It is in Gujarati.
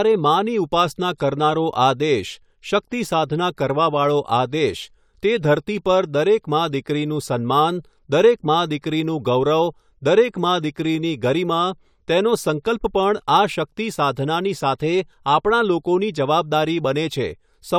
માની ઉપાસના કરનારો આ દેશ, શક્તિ સાધના કરવાવાળો આ દેશ, તે ધરતી પર દરેક મા દીકરીનું સન્માન, દરેક મા દીકરીનું ગૌરવ, દરેક મા દીકરીની ગરિમા, તેનો સંકલ્પ પણ આ શક્તિ સાધનાની સાથે આપણા લોકોની જવાબદારી બને છે